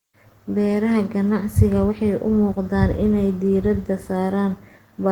Beeraha ganacsiga waxay u muuqdaan inay diiradda saaraan